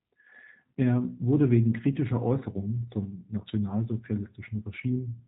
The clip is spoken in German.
Er wurde wegen kritischer Äußerungen zum nationalsozialistischen Regime